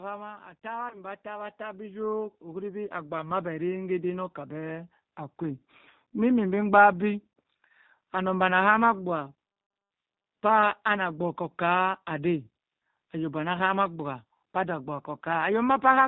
hama a tawa maa tawa, atta bi yho ohwiri bi abua ma bh reng eden oka bh akwo mmi bi bin bha bi anong vanny ahama abua kpa ani abua oka ka eh ayo danny kar hama bua kpa dh abua